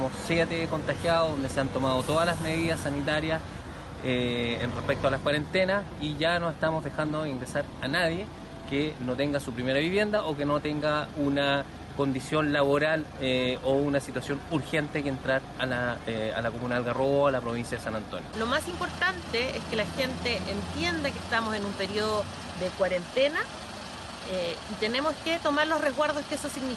siete contagiados donde se han tomado todas las medidas sanitarias eh, en respecto a las cuarentenas y ya no estamos dejando ingresar a nadie que no tenga su primera vivienda o que no tenga una condición laboral eh, o una situación urgente que entrar a la, eh, a la comuna Garrobo, a la provincia de San Antonio. Lo más importante es que la gente entienda que estamos en un periodo de cuarentena eh, y tenemos que tomar los resguardos que eso